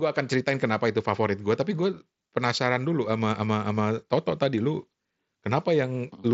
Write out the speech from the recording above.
gue akan ceritain kenapa itu favorit gue tapi gue penasaran dulu sama sama sama Toto tadi lu kenapa yang lu